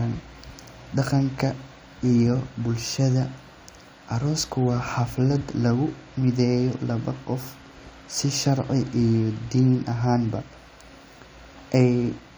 dhaqanka iyo bulshada. Aroosku waa xaflad lagu mideeyo laba qof si sharci iyo diin ahaanba ay